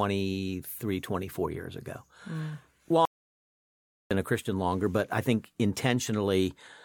23, 24 years ago. Mm. Longer, been a Christian longer, but I think intentionally